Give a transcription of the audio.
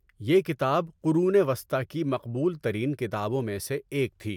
یہ کتاب قرون وسطی کی مقبول ترین کتابوں میں سے ایک تھی۔